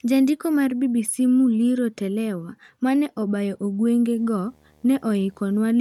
Jandiko mar BBC Muliro Telewa ,mane obayo ogwenge go ,ne oikonwa